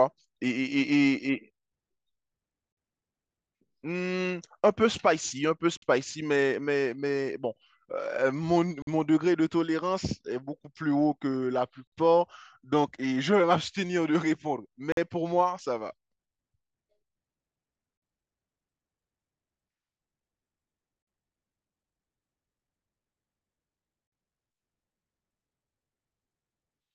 vois. Et, et- et- et- et, hmm, un peu spicy, un peu spicy, mais, mais, mais bon, euh, mon, mon degré de tolérance est beaucoup plus haut que la plupart. Donc, et je vais m'abstenir de répondre. Mais pour moi, ça va.